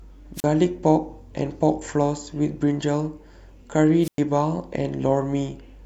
Garlic Pork and Pork Floss with Brinjal Kari Debal and Lor Mee